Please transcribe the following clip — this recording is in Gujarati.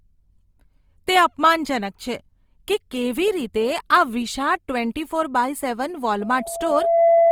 તે અપમાનજનક છે કે કેવી રીતે આ વિશાળ twenty four by seven Walmart store